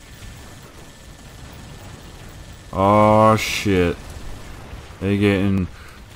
Oh shit. They getting